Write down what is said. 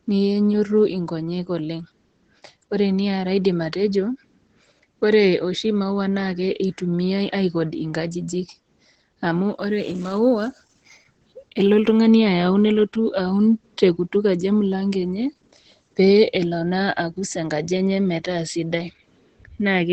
nenyoru inkonyek oleng . Ore eniare aidim atejo , ore oshi imaua naa kitumiay aikod inkajijik , amu ore oshi imaua elo oltungani aun nelotu aun tekutuk aji emulango pee elo naa akus enkaji enye metaa sidai naa